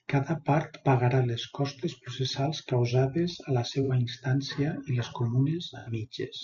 Cada part pagarà les costes processals causades a la seua instància i les comunes mitges.